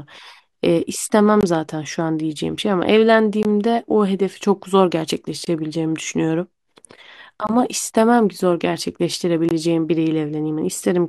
Ee, istemem zaten şu an diyeceğim şey ama evlendiğimde o hedefi çok zor gerçekleştirebileceğimi düşünüyorum. Ama istemem ki zor gerçekleştirebileceğim biriyle evleneyim. Yani isterim